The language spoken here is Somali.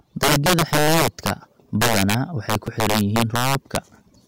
Dalagyada xilliyeedka badanaa waxay ku xiran yihiin roobabka.